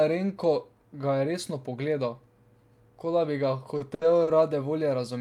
Bondarenko ga je resno pogledal, kot da bi ga hotel rade volje